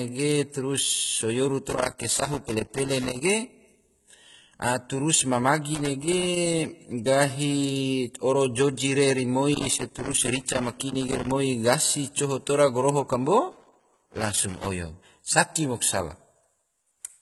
nege trus so yoru tora ake sahu pele-pele nege, trus ma magi nege gahi oro joji re romoi, se turus se rica ma kini ge rimoi, gasi coho tora goroho kambo, langsung oyo, saki maku sala